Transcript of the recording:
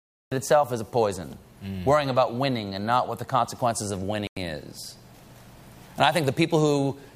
it itself is a poison. Mm. Worrying about winning and not what the consequences of winning is. And I think the people who